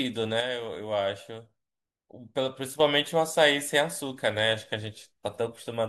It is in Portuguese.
né? Eu, eu acho. O- pelo- Principalmente o açaí sem açúcar, né? Acho que a gente tá tão acostumado